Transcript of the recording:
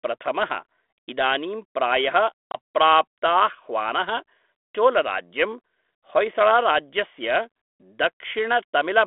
प्रथमः, इदानीं प्रायः अप्राप्ताह्वानः, चोलराज्यं, होय्सळराज्यस्य दक्षिणतमिलभाषिकान्